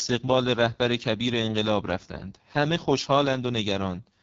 استقبال رهبر کبیر انقلاب رفتند. همه خوشحالند و نگران.